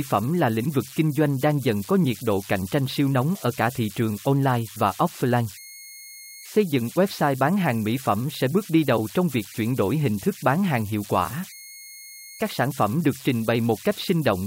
phẩm là lĩnh vực kinh doanh đang dần có nhiệt độ cạnh tranh siêu nóng ở cả thị trường online và offline. Xây dựng website bán hàng mỹ phẩm sẽ bước đi đầu trong việc chuyển đổi hình thức bán hàng hiệu quả. Các sản phẩm được trình bày một cách sinh động